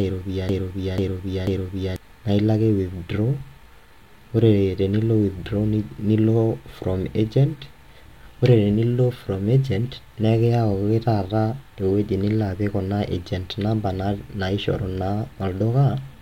nailo ake withdraw ore tenilo withdraw nilo from agent ore tenilo from agent naa ekiyau taata ewoji nilo apik kuna agent number naishoru naa olduka